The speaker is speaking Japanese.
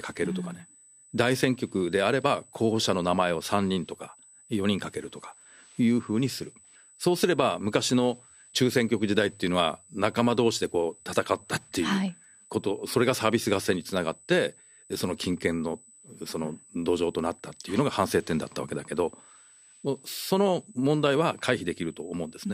かけるとかね、うん、大選挙区であれば候補者の名前を3人とか4人かけるとかいうふうにするそうすれば昔の中選挙区時代っていうのは仲間同士でこう戦ったっていうこと、はい、それがサービス合戦につながってその金券のその土壌となったっていうのが反省点だったわけだけどその問題は回避できると思うんですね。